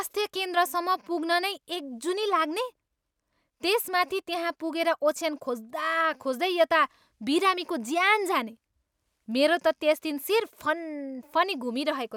स्वास्थ्य केन्द्रसम्म पुग्न नै एक जुनी लाग्ने, त्यसमाथि त्यहाँ पुगेर ओछ्यान खोज्दाखोज्दै यता बिरामीको ज्यान जाने! मेरो त त्यस दिन शिर फनफनी घुमिरहेको